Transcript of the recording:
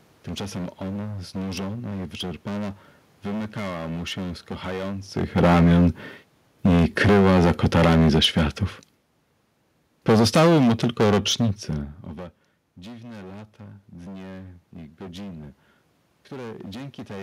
Tymczasem ona, znużona i wyczerpana, wymykała mu się z kochających ramion i kryła za kotarami ze światów. Pozostały mu tylko rocznice, owe dziwne lata, dnie i godziny, które dzięki